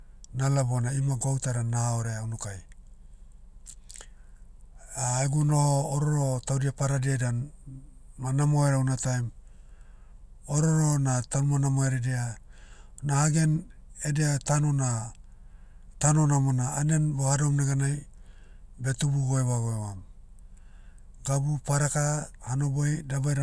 nala bona ima gwauta dan naha orea unukai. egu noho ororo taudia padadiai dan, ma namoherea una time. Ororo na taunima namo heredia, na hagen, edia tano na, tano namona anian bohadom neganai, betubu goeva goevam. Gabu paraka, hanoboi, dabai